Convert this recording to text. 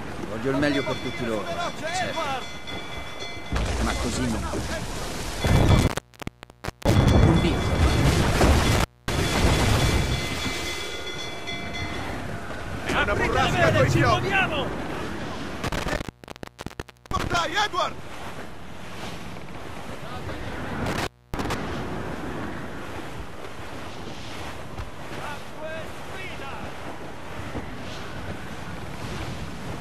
Voglio il meglio per tutti loro, certo. Ma così non può. un dito. È una burrasca, ci muoviamo! mortai, Edward!